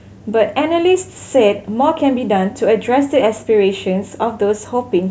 but analysts said more can be done to address the aspirations of those hoping